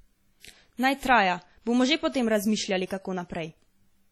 Naj traja, bomo že potem razmišljali, kako naprej.